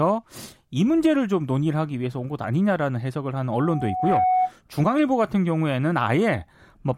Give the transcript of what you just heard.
이 문제를 좀 논의를 하기 위해서 온곳 아니냐라는 해석을 하는 언론도 있고요. 중앙일보 같은 경우에는 아예 뭐